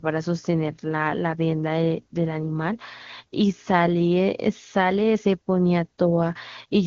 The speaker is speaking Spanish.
para sostener la, la rienda de- del animal y salí, eh, sale, se ponía toda. Y